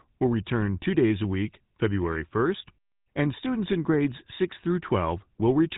will return 2 days a week February 1st, and students in grades 6 through 12 will return